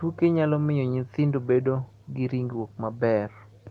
tuke nyalo miyo nyithindo bedo gi ringruok maber.